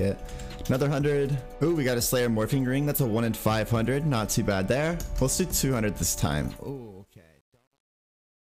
it. Another 100. Ooh, we got a Slayer Morphing Ring. That's a 1 in 500. Not too bad there. Let's do 200 this time. Ooh, okay. Double Slayer